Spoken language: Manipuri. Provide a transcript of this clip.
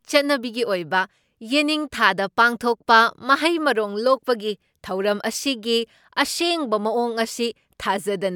ꯆꯠꯅꯕꯤꯒꯤ ꯑꯣꯏꯕ ꯌꯦꯅꯤꯡꯊꯥꯗ ꯄꯥꯡꯊꯣꯛꯄ ꯃꯍꯩ ꯃꯔꯣꯡ ꯂꯣꯛꯄꯒꯤ ꯊꯧꯔꯝ ꯑꯁꯤꯒꯤ ꯑꯁꯦꯡꯕ ꯃꯑꯣꯡ ꯑꯁꯤ ꯊꯥꯖꯗꯅ